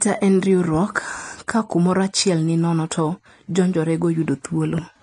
en riwruok. Ka kumoro achiel ni nono to jonjore go yudo thuolo.